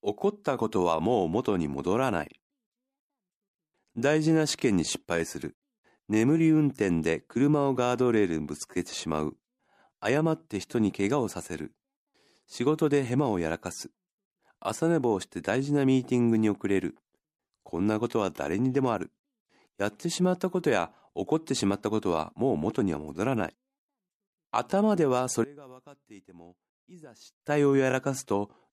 起こったことはもう元に戻らない。大事な試験に失敗する。眠り運転で車をガードレールにぶつけてしまう。誤って人に怪我をさせる。仕事でヘマをやらかす。朝寝坊して大事なミーティングに遅れる。こんなことは誰にでもある。やってしまったことや起こってしまったことはもう元には戻らない。頭ではそれが分かっていても、いざ失態をやらかすと、